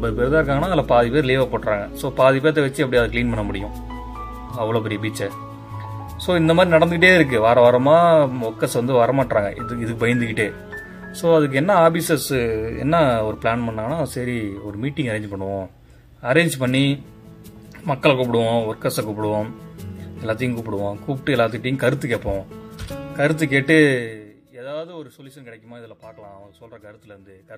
ஐம்பது பேர் தான் இருக்காங்கன்னா அதில் பாதி பேர் லீவை போட்டுறாங்க ஸோ பாதி பேர்த்த வச்சு அப்படி அதை க்ளீன் பண்ண முடியும் அவ்வளோ பெரிய பீச்சை ஸோ இந்த மாதிரி நடந்துக்கிட்டே இருக்குது வார வாரமாக ஒக்கஸ் வந்து வரமாட்டாங்க இது இதுக்கு பயந்துக்கிட்டே ஸோ அதுக்கு என்ன ஆஃபீஸர்ஸு என்ன ஒரு பிளான் பண்ணாங்கன்னா சரி ஒரு மீட்டிங் அரேஞ்ச் பண்ணுவோம் அரேஞ்ச் பண்ணி மக்களை கூப்பிடுவோம் ஒர்க்கர்ஸை கூப்பிடுவோம் எல்லாத்தையும் கூப்பிடுவோம் கூப்பிட்டு எல்லாத்துக்கிட்டையும் கருத்து கேட்போம் கருத்து கேட்டு ஏதாவது ஒரு சொல்யூஷன் கிடைக்குமா இதில் பார்க்கலாம் அவங்க சொல்கிற கருத்துலேருந்து